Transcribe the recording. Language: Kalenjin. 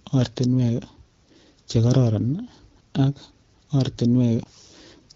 ortiniwek che kororon ak ortinwek